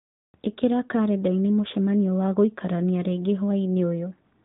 ĩkĩra karenda-inĩ mũcemanio wa gũikarania rĩngĩ hwaĩ-inĩ ũyũ